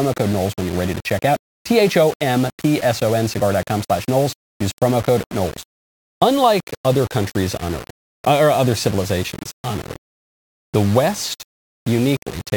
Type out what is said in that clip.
promo code Knowles when you're ready to check out. T-H-O-M-P-S-O-N cigar.com slash Knowles. Use promo code Knowles. Unlike other countries on Earth, uh, or other civilizations on Earth, the West uniquely